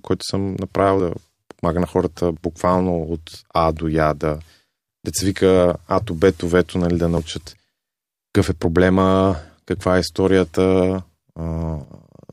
който съм направил да помага на хората буквално от А до Я да, Деца вика А то Б то Вето, нали, да научат какъв е проблема, каква е историята, а,